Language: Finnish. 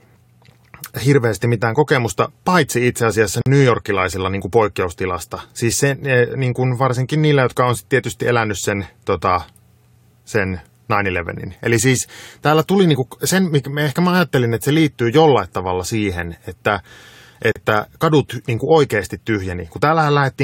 hirveästi mitään kokemusta, paitsi itse asiassa New Yorkilaisilla niin kuin poikkeustilasta. Siis se, eh, niin kuin varsinkin niillä, jotka on tietysti elänyt sen, tota, sen 9-11. Eli siis täällä tuli niinku sen, mikä me ehkä mä ajattelin, että se liittyy jollain tavalla siihen, että että kadut niin kuin oikeasti tyhjeni. Kun täällähän lähdettiin